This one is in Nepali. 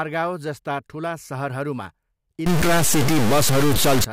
मार्गाओ जस्ता ठुला सहरहरूमा इन्ट्रा सिटी बसहरू चल्छन्।